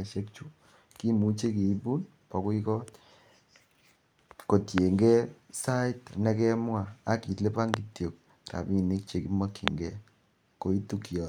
saisek chu kimuche akeibun akoi kot kotien ke sait nekemwa akiliban kityo rabinik chekimakkyinge koitu